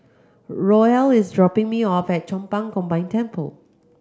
Roel is dropping me off at Chong Pang Combined Temple